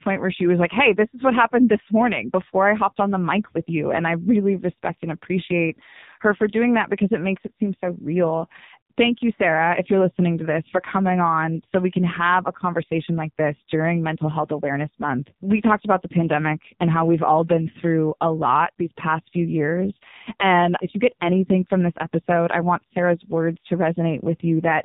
point where she was like hey this is what happened this morning before i hopped on the mic with you and i really respect and appreciate her for doing that because it makes it seem so real Thank you, Sarah, if you're listening to this, for coming on so we can have a conversation like this during Mental Health Awareness Month. We talked about the pandemic and how we've all been through a lot these past few years. And if you get anything from this episode, I want Sarah's words to resonate with you that